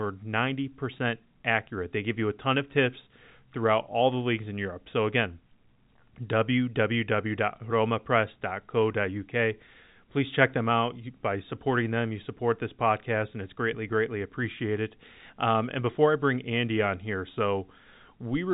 over 90% accurate. They give you a ton of tips throughout all the leagues in Europe. So again, www.romapress.co.uk. Please check them out. by supporting them, you support this podcast, and it's greatly, greatly appreciated. Um, and before I bring Andy on here, so we